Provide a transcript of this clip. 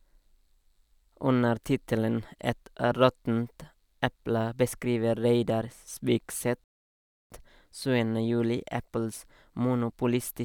Under tittelen «Et råttent eple» beskriver Reidar Spigseth 7. juli Apples monopolistiske